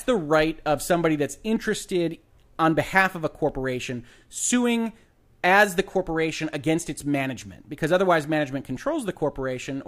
the right of somebody that's interested on behalf of a corporation suing as the corporation against its management because otherwise management controls the corporation